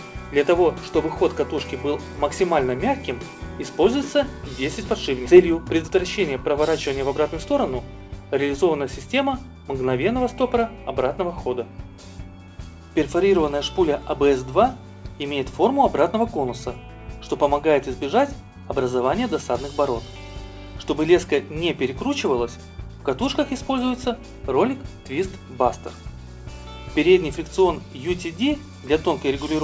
Для того, чтобы ход катушки был максимально мягким, используется 10 подшипников. Целью предотвращения проворачивания в обратную сторону реализована система мгновенного стопора обратного хода. Перфорированная шпуля ABS-2 а имеет форму обратного конуса, что помогает избежать образования досадных бород. Чтобы леска не перекручивалась, в катушках используется ролик Twist Buster. Передний фрикцион UTD для тонкой регулировки